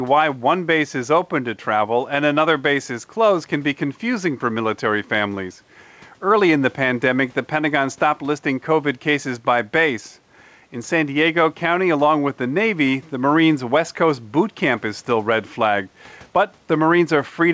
why one base is open to travel and another base is closed can be confusing for military families. Early in the pandemic, the Pentagon stopped listing COVID cases by base. In San Diego County, along with the Navy, the Marines' West Coast Boot Camp is still red flagged, but the Marines are free